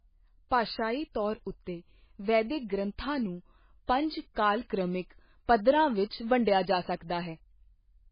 ਭਾਸ਼ਾਈ ਤੌਰ ਉੱਤੇ ਵੈਦਿਕ ਗ੍ਰੰਥਾਂ ਨੂੰ ਪੰਜ ਕਾਲਕ੍ਰਮਿਕ ਪੱਧਰਾਂ ਵਿੱਚ ਵੰਡਿਆ ਜਾ ਸਕਦਾ ਹੈਃ